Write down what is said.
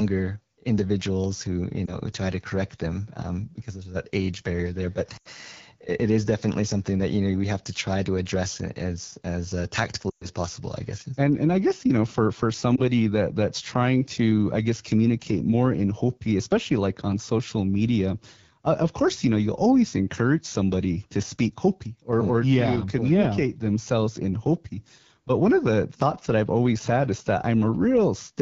younger individuals who you know try to correct them um, because there's that age barrier there. But it is definitely something that you know we have to try to address as as uh, tactfully as possible, I guess. And and I guess you know for for somebody that that's trying to I guess communicate more in Hopi, especially like on social media uh, of course, you know, you always encourage somebody to speak Hopi or, or yeah. to communicate yeah. themselves in Hopi. But one of the thoughts that I've always had is that I'm a real